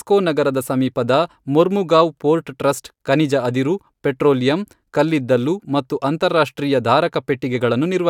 ನಗರದ ಸಮೀಪದ Mormugao port trust ಖನಿಜ ಅದಿರು, ಪೆಟ್ರೋಲಿಯಂ, ಕಲ್ಲಿದ್ದಲು ಮತ್ತು ಅಂತರರಾಷ್ಟ್ರೀಯ ಧಾರಕಪೆಟ್ಟಿಗೆಗಳನ್ನು